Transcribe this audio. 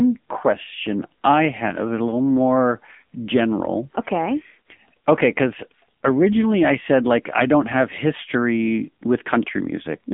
question I have is a little more general. Okay. Okay. Because originally I said, like, I don't have history with country music.